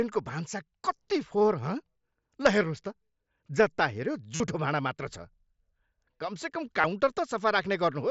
भान्सा कति फोहोर, हँ? ल हेर्नुहोस् त, जता हेऱ्यो जुठो भाँडा मात्र छ। कमसेकम काउन्टर त सफा राख्ने गर्नुहोस्!